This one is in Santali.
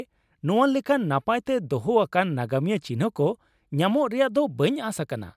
ᱱᱚᱶᱟ ᱞᱮᱠᱟᱱ ᱱᱟᱯᱟᱭ ᱛᱮ ᱫᱚᱦᱚ ᱟᱠᱟᱱ ᱱᱟᱜᱟᱢᱤᱭᱟᱹ ᱪᱤᱱᱦᱟᱹ ᱠᱚ ᱧᱟᱢᱚᱜ ᱨᱮᱭᱟᱜ ᱫᱚ ᱵᱟᱹᱧ ᱟᱥ ᱟᱠᱟᱱᱟ ᱾